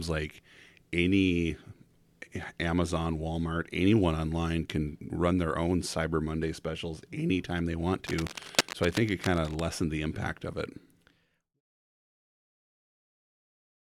like any Amazon, Walmart, anyone online can run their own Cyber Monday specials anytime they want to. So I think it kind of lessened the impact of it. Well, and inventories have just evolved so much